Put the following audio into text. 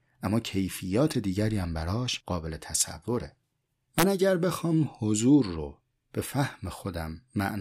اما کیفیات دیگری هم براش قابل تصوره من اگر بخوام حضور رو به فهم خودم معنا